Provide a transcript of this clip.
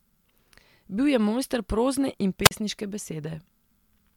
Bil je mojster prozne in pesniške besede.